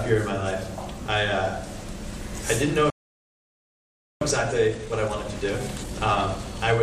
year in my life, I, uh, I didn't know exactly what I wanted to do. Um, I